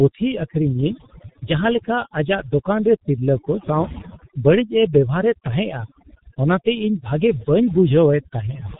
ᱯᱩᱛᱷᱤ ᱟᱠᱷᱨᱤᱧᱤᱡ ᱡᱟᱦᱟ ᱞᱮᱠᱟ ᱟᱡᱟᱜ ᱫᱳᱠᱟᱱ ᱨᱮ ᱛᱤᱨᱞᱟᱹ ᱠᱚ ᱥᱟᱣ ᱵᱟᱹᱲᱤᱡᱼᱮ ᱵᱮᱣᱦᱟᱨᱮᱫ ᱛᱟᱦᱮᱸᱜᱼᱟ ᱚᱱᱟᱛᱮ ᱤᱧ ᱵᱷᱟᱜᱮ ᱵᱟᱹᱧ ᱵᱩᱡᱷᱟᱹᱣ ᱮᱫ ᱛᱟᱦᱮᱸᱜᱼᱟ ᱾